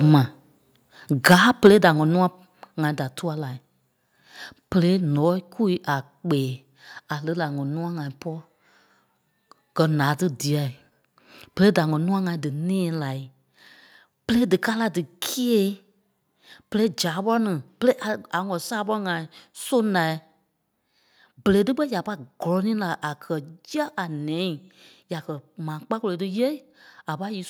ma. Gáa perei da ŋɔ nûa pɔlɔ ŋai da tûa lai. Berei nɔ̂kui a kpɛ̀ɛ, a lî la ŋɔ nûa ŋai pɔ́ gɛ́ ǹáa ti diai, berei da ŋɔ nûa ŋai dí nɛ̃ɛi lai, berei díkaa la díkîei, berei zaɓɔlɔ ni, berei a- a ŋɔ saɓɔlɔ ŋai soŋ lai. Berei tí ɓé ya pâi gɔ́lɔŋ ni la a gɛ́ yái a ǹɛi, yâ kɛ̀ maa kpakoloi tí yêei, a pâi í